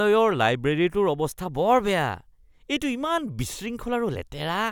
লাইব্ৰেৰীটোৰ অৱস্থা বৰ বেয়া; এইটো ইমান বিশৃংখল আৰু লেতেৰা।